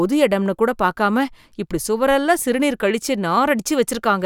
பொது இடம் என்று கூட பாக்காம இப்படி சுவர் எல்லாம் சிறுநீர் கழிச்சி நாரடிச்சு வச்சிருக்காங்க